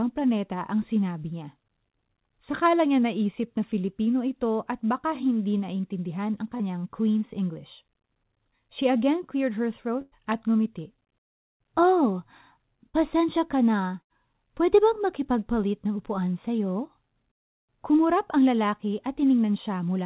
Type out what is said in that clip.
planeta ang sinabi niya. Sakala niya naisip na Filipino ito at baka hindi naintindihan ang kanyang Queen's English. She again cleared her throat at ngumiti. Oh, pasensya ka na. Pwede bang makipagpalit ng upuan sa'yo? Kumurap ang lalaki at tiningnan siya mula